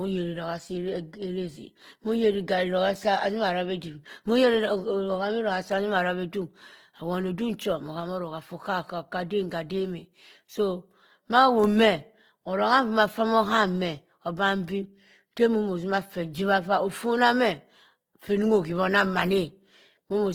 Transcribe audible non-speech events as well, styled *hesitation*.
yeri iroha si *hesitation* era zi moh yeri igarri roha azima rawasiwi *unintelligible* awone dunk cho moh hama roha koh kawo kah kadem kadam so mah woh me oroha duma sah moh ham meh oban bi temo mo zima feh giwavah ofonaeh mo mo